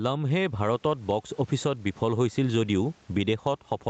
লাম্হে খন ভাৰতত বক্স অফিচত বিফল হৈছিল যদিও কিন্তু বিদেশত সফল